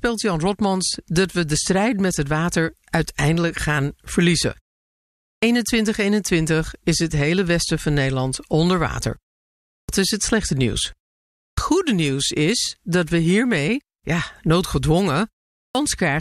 Jan Rotmans dat we de strijd met het water uiteindelijk gaan verliezen. In 2121 is het hele westen van Nederland onder water. Dat is het slechte nieuws. En goede nieuws is dat we hiermee, ja, noodgedwongen, kans krijgen